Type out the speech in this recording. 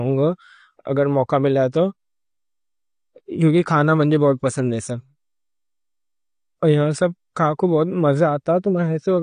چاہوں گا اگر موقع ملیا تو، کیونکہ کھانا مانجے بہت ایسو پسند اور یہاں سب کھا کوں بہت مزہ آتا۔ تو میں اگر